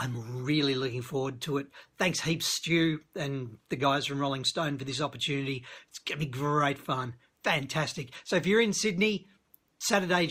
I'm really looking forward to it. Thanks heaps, Stu and the guys from Rolling Stoned for this opportunity. It's going to be great fun. Fantastic. So if you're in Sydney, Saturday,